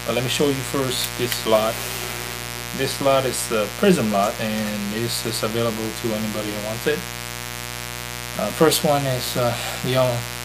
But let me show you first this lot. This lot is the Prizm lot, and this is available to anybody who wants it. Uh, first one is uh, Dion,